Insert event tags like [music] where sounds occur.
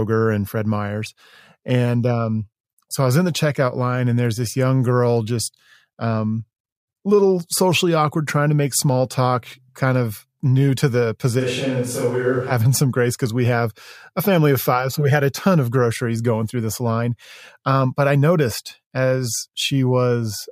Kroger and Fred Meyer's. And um, so I was in the checkout line, and there's this young girl, just um, little socially awkward, trying to make small talk, kind of new to the position. And so we are [laughs] having some grace because we have a family of five. So we had a ton of groceries going through this line. Um, but I noticed as she was